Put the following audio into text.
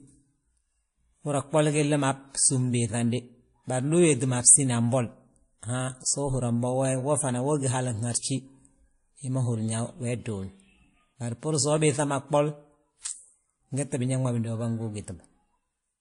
húri yaa gboli gilli maa ssúm biiŧani de. Bari ndu uwéeti ma a bsín anbol, so uhúri yaa we, mbol we fana, wo gí hali harji, hi ma húrin yaa wee dduul; Bari bbúru so ubiiŧi ma a gbol, ngette biñaŋ ma bindúba ngi wi giti mo.